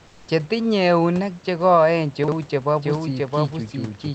che tinye eunek che koen cheu chebo pusit kechuchuchi